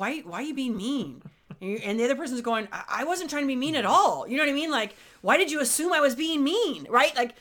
why why are you being mean and the other person's going, I-, I wasn't trying to be mean at all. You know what I mean? Like, why did you assume I was being mean? Right? Like,